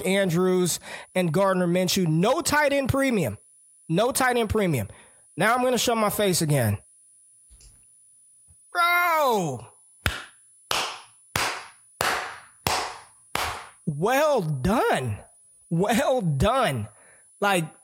Andrews, and Gardner Minshew. No tight end premium. No tight end premium. Now I'm going to show my face again. Bro. Well done. Well done. Like,